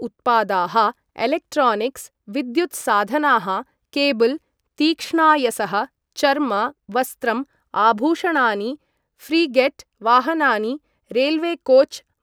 उत्पादाः, इलेक्ट्रानिक्स्, विद्युत्साधनाः, केबल्, तीक्ष्णायसः, चर्म, वस्त्रम्, आभूषणानि, फ्रीगेट्, वाहनानि, रेल्वेकोच्,